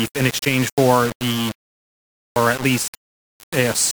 in exchange for the or at least a